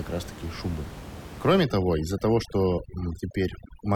раз-таки шумы. Кроме того, из-за того, что теперь